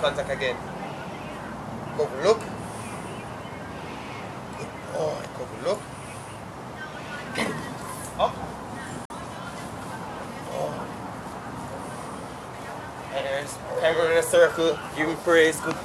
contact again. Kung look. winners. Kangaroo in a circle, give me praise, good